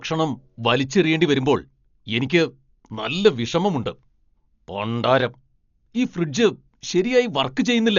ഭക്ഷണം വലിച്ചെറിയേണ്ടിവരുമ്പോൾ എനിക്ക് നല്ല വിഷമമുണ്ട് , പണ്ടാരം! ഈ ഫ്രിഡ്ജ് ശരിയായി വർക് ചെയുന്നില്ല